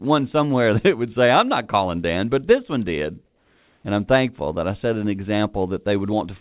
one somewhere that would say, I'm not calling Dan, but this one did. And I'm thankful that I set an example that they would want to